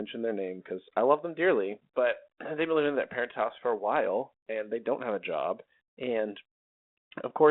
mention their name because I love them dearly, but they've been living in their parents' house for a while and they don't have a job. And of